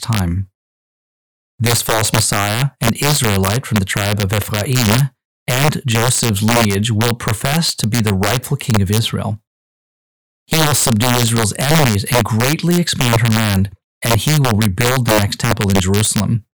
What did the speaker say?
time. This false Messiah, an Israelite from the tribe of Ephraim, and Joseph's lineage will profess to be the rightful king of Israel. He will subdue Israel's enemies and greatly expand her land, and he will rebuild the next temple in Jerusalem,